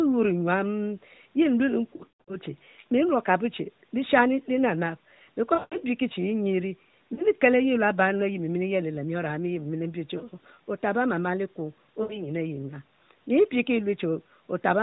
ayuyur nyuam, mi nluelo nruokabo che lishani linab nab, because mbi ki che nyi ri le mior ehami che otabo ema ma lu kui ori nyin ayi nyuam mbi ki che otabo